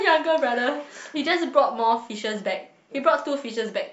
younger brother he just brought more fishes back he brought two fishes back